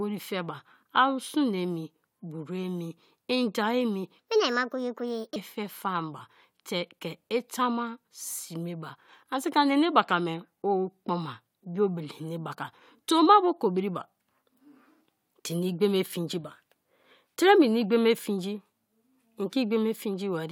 obori fe ba, asumini, boru emi, nda emi, mina-a ma go-go-ye i fe fan ma te ke i ta ma sme ba ani saki ani nebaka me o kpoma biobele enebaka, tomma bo ko kobiri ba te ini igbe me fingi ba; tre me ini igbe fingi, en ke igbe fingi barie